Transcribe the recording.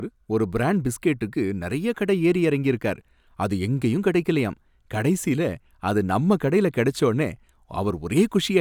ஒரு பிரான்ட் பிஸ்கட்டுக்கு நிறைய கடை எறி இறங்கியிருக்கார், அது எங்கயும் கிடைக்கலயாம், கடைசியில அது நம்ம கடைல கிடைச்சோனே அவர் ஒரே